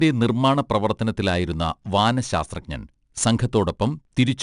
നിർമാണ പ്രവർത്തനത്തിലായിരുന്ന വാനശാസ്ത്രജ്ഞൻ സംഘത്തോടൊപ്പം തിരിച്ച്